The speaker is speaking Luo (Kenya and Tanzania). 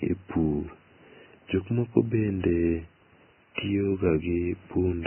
e pur. Jokmoko bende tiyoga gi punda